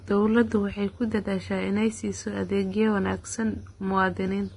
Dawladdu waxay ku dadaashaa inay siiso adeeg wanaagsan muwaadiniinta.